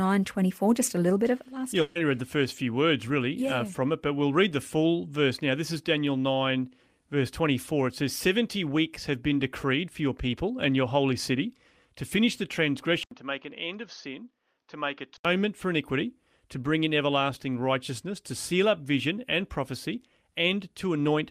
9:24 just a little bit of it last You'll only read the first few words really uh, yeah. uh, from it but we'll read the full verse now this is Daniel 9 verse 24 it says 70 weeks have been decreed for your people and your holy city to finish the transgression to make an end of sin to make atonement for iniquity to bring in everlasting righteousness to seal up vision and prophecy and to anoint